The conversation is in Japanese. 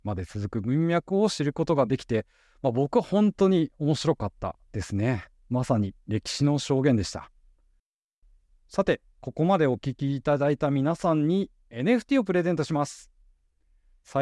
まで続く文脈を知ることができて、まあ、僕は本当に面白かったですね。まさに歴史の証言でした。さて、ここまでお聞きいただいた皆さんに NFT をプレゼントします。サ